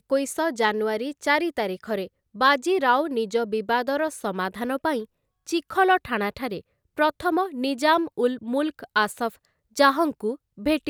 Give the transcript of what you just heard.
ଏକୋଇଶ ଜାନୁଆରୀ ଚାରି ତାରିଖରେ, ବାଜି ରାଓ ନିଜ ବିବାଦର ସମାଧାନ ପାଇଁ ଚିଖଲଠାଣାଠାରେ ପ୍ରଥମ ନିଜାମ୍ ଉଲ୍ ମୁଲ୍କ୍ ଆସଫ୍ ଜାହ୍‌ଙ୍କୁ